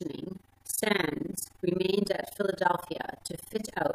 commissioning, "Sands" remained at Philadelphia to fit out